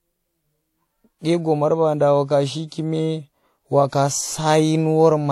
dye gomar baanda waka shi kime wasa dyin war ma